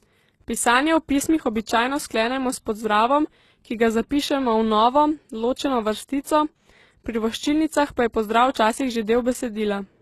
Pisanje v pismih običajno sklenemo s pozdravom, ki ga zapišemo v novo, ločeno vrstico, pri voščilnicah pa je pozdrav včasih že del besedila.